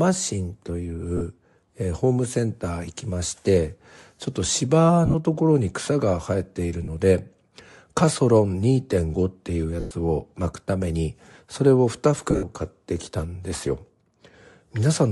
新という、えホームセンター行きまして、ちょっと芝のところに草が生えているので、カソロン2.5っていうやつを巻くために、それを2袋買ってきたんですよ。皆さん